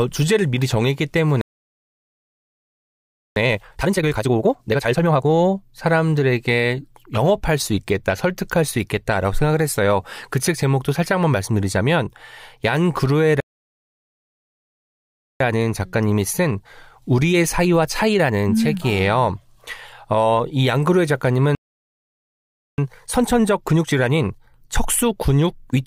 주제를 미리 정했기 때문에 다른 책을 가지고 오고 내가 잘 설명하고 사람들에게 영업할 수 있겠다, 설득할 수 있겠다라고 생각을 했어요. 그 책 제목도 살짝만 말씀드리자면 얀 그루에라는 작가님이 쓴 우리의 사이와 차이라는 음. 책이에요. 어, 이 양그루에 작가님은 선천적 근육 질환인 척수 근육